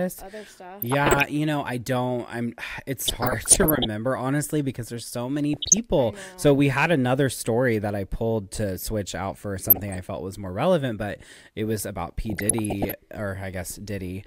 this. Other stuff. Yeah, you know, I don't. I'm. It's hard to remember honestly because there's so many people. So we had another story that I pulled to switch out for something I felt was more relevant, but it was about P Diddy or I guess Diddy.